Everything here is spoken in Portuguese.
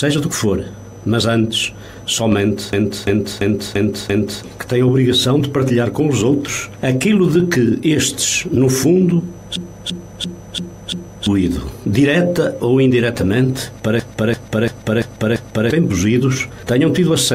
seja do que for, mas antes, somente, que tem a obrigação de partilhar com os outros aquilo de que estes, no fundo, contribuído, direta ou indiretamente, para tempos idos, tenham tido acesso